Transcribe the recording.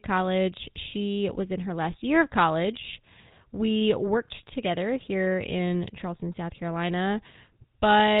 college. She was in her last year of college. We worked together here in Charleston, South Carolina, but